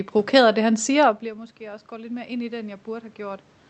provokeret af det, han siger, og bliver måske også går lidt mere ind i det, end jeg burde have gjort.